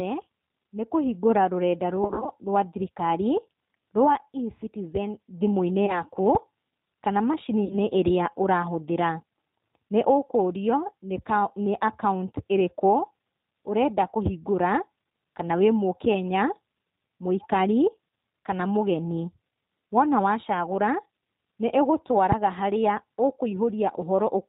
nĩkũhingũra rũrenda rũrũ rwa thirikari rwa eCitizen thimũ-inĩ yaku, kana macini-inĩ ĩrĩa ũrahũthĩra. Nĩũkũrio nĩ account ĩrĩkũ ũrenda kũhingũra, kana wĩ mũkenya mũikari kana mũgeni. Wona wacagũra, nĩ ĩgũtwaraga harĩa he ũhoro